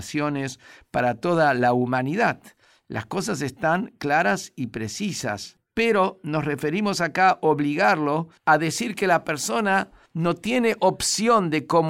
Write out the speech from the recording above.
para toda la humanidad. Las cosas están claras y precisas, pero nos referimos acá a obligarlo a decir que la persona no tiene opción de cómo